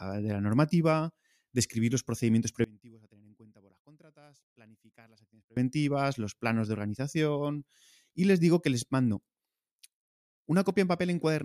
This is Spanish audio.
la, de la normativa, describir los procedimientos preventivos a tener en cuenta por las contratas, planificar las acciones preventivas, los planos de organización, y les digo que les mando una copia en papel encuadernada